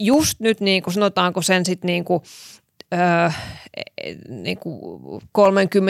just nyt niin kuin sanotaanko sen sitten niin kuin, öö, niin kuin 35